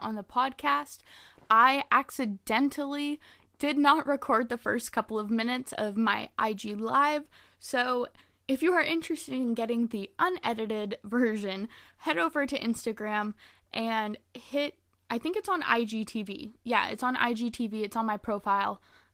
on the podcast. I accidentally did not record the first couple of minutes of my IG Live, so if you are interested in getting the unedited version, head over to Instagram and hit, I think it's on IGTV. Yeah, it's on IGTV, it's on my profile.